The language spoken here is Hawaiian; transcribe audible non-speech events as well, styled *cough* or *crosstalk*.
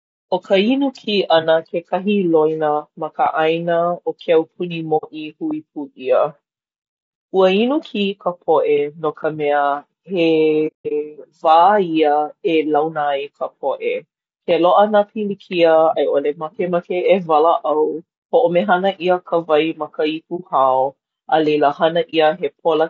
ʻO ka inu kī ʻana kekahi loina o ka ʻāina o ke Aupuni Mōʻī Hui Pū ʻIa. Ua inu kī ka poʻe no ka mea he *lengthening of word* wā ia e launa ai ka poʻe. Ke loaʻa nā pilikia a i ʻole makemake e walaʻau, hoʻomehana ʻia ka wai ma ka ipuhao a leila hana ʻia he pola